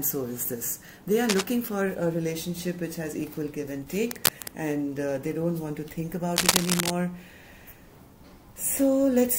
so is this. They are looking for a relationship which has equal give and take and uh, they don't want to think about it anymore. So let's